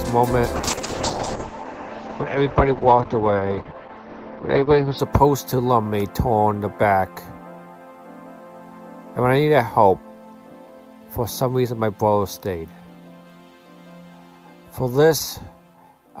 moment when everybody walked away, when everybody who's supposed to love me tore in the back, and when I needed help, for some reason my brother stayed. For this,